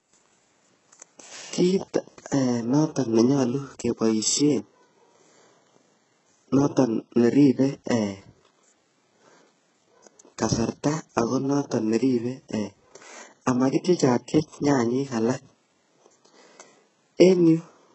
Kit een noton nenyolu keboishen noton neribee ee kasarta ako noton neribe amakitiechatiech nyanyik alak en yu